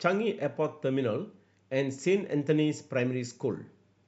Changi Airport Terminal and Saint Anthony's Primary School